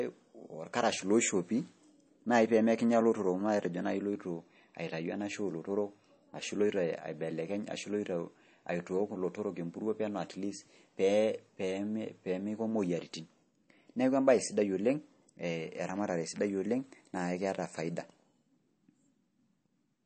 olkarash looishopi nai peemekinya lotorok matejo nai iloito aitayu enaisho olotorok ashu iloito aibelekeny ashu iloito aitook ilotorrok empuruo peno atleast pee, peemeiko moyaritin neaku embaye sidai oleng' ee eramatare sidai oleng' naakeeta faida.